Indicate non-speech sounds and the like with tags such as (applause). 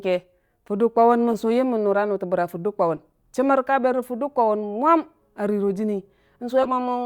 nyongke furdo kwaueun monsu yom man nura nure bara furdo kwawun chammar kabere ro furda kwauwun mwam a rero janni suwe ma (hesitation) man